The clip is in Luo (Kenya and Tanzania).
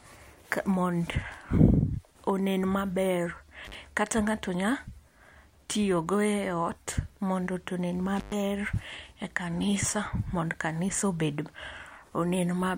mondo onen ma ber, kata ng'ato nya tiyo go e ot mondo ot onen ma ber, e kanisa mondo kanisa obed onen ma